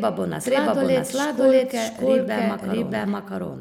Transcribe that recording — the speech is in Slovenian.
Treba bo na sladoled, školjke, ribe, makarone.